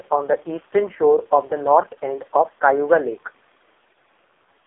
on the eastern shore of the north end of Cayuga Lake.